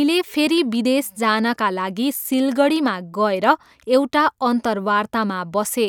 फेरि विदेश जानाका लागि सिलगढीमा गएर एउटा अन्तर्वार्तामा बसेँ।